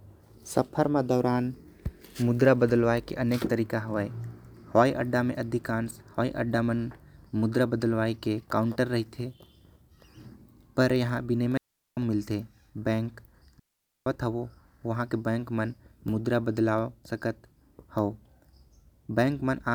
सफर म दौरान मुद्रा बदलावों के अनेक तरीका हवे। हवाई अड्डा में अधिकांश हवाई अड्डा में मुद्रा बदलावे के काउंटर होते। पर यहां विनिमय कम मिलते बैंक जावट। हवा वहां के बैंक मन मुद्रा बदलावों बैंक में